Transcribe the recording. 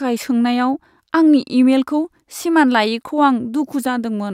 सोंनायाव आंनि इमेलखौ सिमान लायैखौ आं दुखु जोंदोंमोन।